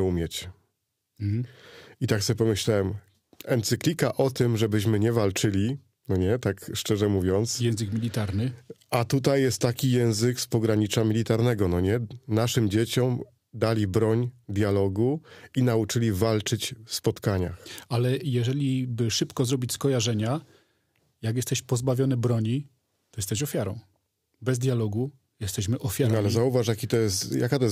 umieć. Mhm. I tak sobie pomyślałem, encyklika o tym, żebyśmy nie walczyli, no nie, tak szczerze mówiąc. Język militarny. A tutaj jest taki język z pogranicza militarnego, no nie? Naszym dzieciom dali broń dialogu i nauczyli walczyć w spotkaniach. Ale jeżeli by szybko zrobić skojarzenia, jak jesteś pozbawiony broni, to jesteś ofiarą. Bez dialogu jesteśmy ofiarami. No ale zauważ, jaki to jest, jaka to jest